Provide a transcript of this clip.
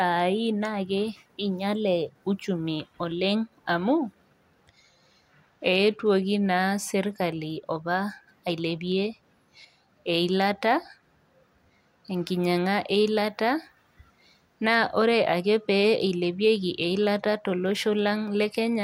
naa keinyale uchumi oleng' amu eetuoki opa naa serkali ailepie eilata, enkinyang'a eilata, naa ore eke pee eilepieki eilata tolosho leng' le Kenya,